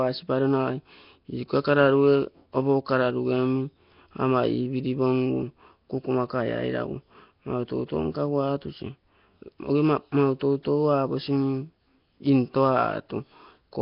asiparo nagai ikoge opou kararuge omi ama ipirippongu kukumaka aiai ragu mau toutou nkagu atusi, oge mau toutou aposi mtoa aatu.